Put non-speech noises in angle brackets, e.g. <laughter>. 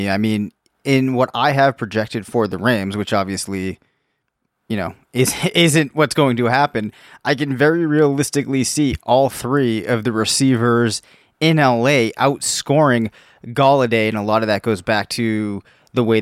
I mean, in what I have projected for the Rams, which obviously you know, is <laughs> isn't what's going to happen. I can very realistically see all three of the receivers in LA outscoring Golladay, and a lot of that goes back to the way